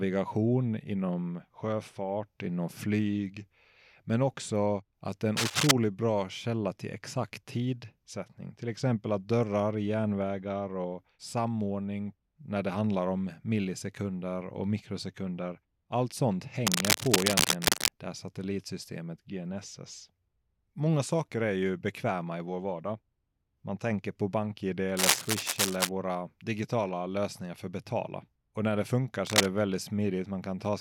navigation inom sjöfart, inom flyg. Men också att det är en otroligt bra källa till exakt tidsättning. Till exempel att dörrar, järnvägar och samordning när det handlar om millisekunder och mikrosekunder. Allt sånt hänger på egentligen det här satellitsystemet GNSS. Många saker är ju bekväma i vår vardag. Man tänker på BankID eller Swish eller våra digitala lösningar för betala. Och när det funkar så är det väldigt smidigt. Man kan ta